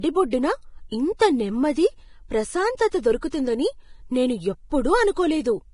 నడిబొడ్డున ఇంత నెమ్మది, ప్రశాంతత దొరుకుతుందని నేను ఎప్పుడూ అనుకోలేదు!